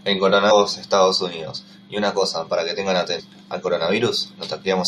en una unidad coronaria universitario norteamericano.